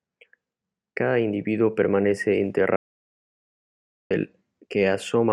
Cada individuo permanece enterrado del que asoma